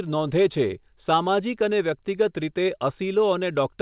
નોંધે છે, 'સામાજીક અને વ્યક્તિગત રીતે અસીલો અને ડૉક્ટર